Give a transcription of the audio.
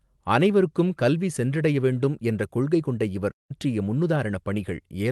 அனைவருக்கும் கல்வி சென்றடைய வேண்டும் என்ற கொள்கை கொண்ட இவர் ஆற்றிய முன்னுதாரணப் பணிகள்